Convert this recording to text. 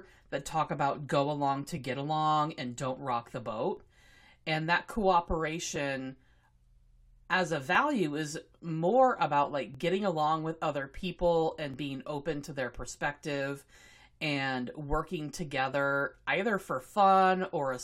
that talk about go along to get along and don't rock the boat. And that cooperation as a value is more about like getting along with other people and being open to their perspective and working together either for fun or a